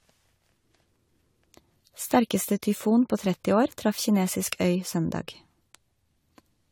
Sterkeste tyfon på 30 år traff kinesisk øy søndag.